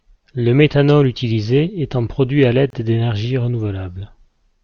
Le méthanol utilisé étant produit à l'aide d'énergies renouvelables.